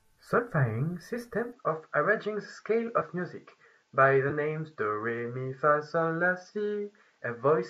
Solfaing system of arranging the scale of music by the names do, re, mi, fa, sol, la, si a voice